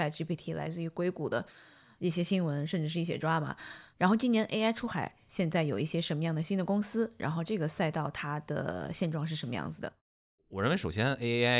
Chat GPT、来自于硅谷的一些新闻，甚至是一些 drama。然后今年 AI 出海，现在有一些什么样的新的公司？然后这个赛道它的现状是什么样子的？我认为，首先 AI